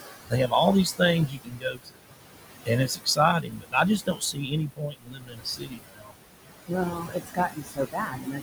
they have all these things you can go to, and it's exciting. But I just don't see any point in living in a city now well, it's gotten so bad, and that's